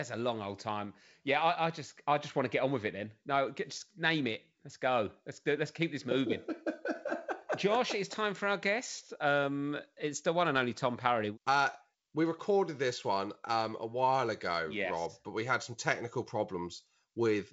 That's a long old time. Yeah. I, I just I just want to get on with it. Then no, get, just name it. Let's go. Let's let's keep this moving. Josh, it's time for our guest. Um, it's the one and only Tom Parry. Uh, we recorded this one um, a while ago, yes. Rob, but we had some technical problems with